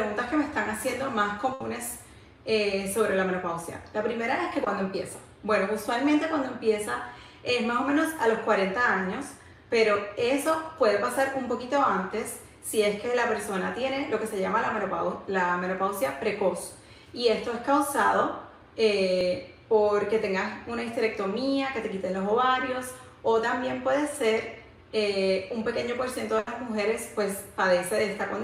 preguntas que me están haciendo más comunes eh, sobre la menopausia. La primera es que cuando empieza. Bueno, usualmente cuando empieza es más o menos a los 40 años, pero eso puede pasar un poquito antes si es que la persona tiene lo que se llama la menopausia, precoz. Y esto es causado eh, porque tengas una histerectomía, que te quiten los ovarios o también puede ser eh, un pequeño por ciento de las mujeres pues padece de esta